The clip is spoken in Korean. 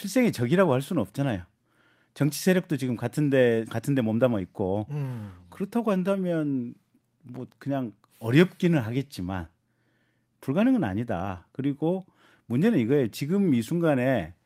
필생의 적이라고 할 수는 없잖아요. 정치 세력도 지금 같은데 같은데 몸담아 있고 음. 그렇다고 한다면 뭐 그냥 어렵기는 하겠지만 불가능은 아니다. 그리고 문제는 이거예요. 지금 이 순간에